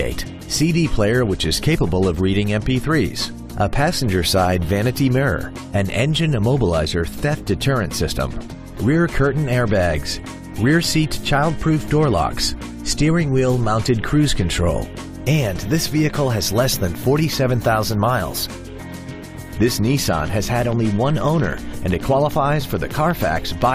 tailgate, CD player which is capable of reading MP3s, a passenger side vanity mirror, an engine immobilizer theft deterrent system, rear curtain airbags, rear seat childproof door locks, steering wheel mounted cruise control, and this vehicle has less than 47,000 miles. This Nissan has had only one owner and it qualifies for the Carfax